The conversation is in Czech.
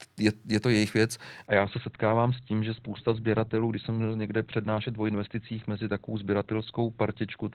je, je to jejich věc. A já se setkávám s tím, že spousta sběratelů, když jsem měl někde přednášet o investicích mezi takovou sběratelskou partičku,